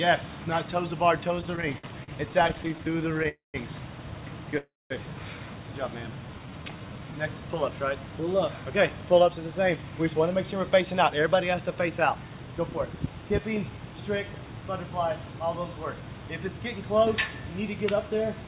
Yes, it's not toes the bar, toes the rings. It's actually through the rings. Good. Good job, man. Next is pull-ups, right? Pull up. Okay, pull-ups is the same. We just want to make sure we're facing out. Everybody has to face out. Go for it. Kipping, strict, butterfly, all those work. If it's getting close, you need to get up there.